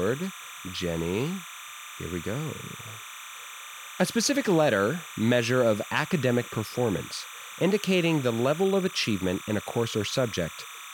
Jennie, here we go. A specific letter, measure of academic performance, indicating the level of achievement in a course or subject,